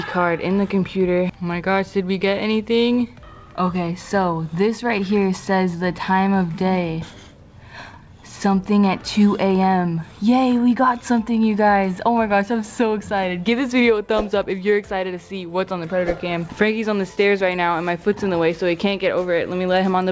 card in the computer. Oh my gosh, did we get anything? Okay, so this right here says the time of day. Something at 2 a.m. Yay, we got something, you guys. Oh my gosh, I'm so excited. Give this video a thumbs up if you're excited to see what's on the Predator cam. Frankie's on the stairs right now and my foot's in the way so he can't get over it. Let me let him on the